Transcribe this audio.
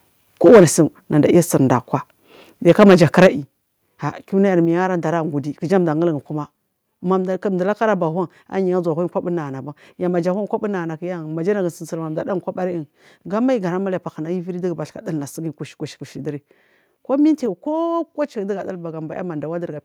kowani su nanda’aisirda akwa yu karmaja krayi a kiuna min arandara gudi kjai du’a koma madu’a raka arabu wan aiyi jan wunyi kwaba inana ma yu maja wan kwaba anana kya majana gu sinsiniya gamai galeba battna ivedi gu baska ɗilna su kushu kushu kuwuma ko minti ko kolche diga dilna ga baya mandawa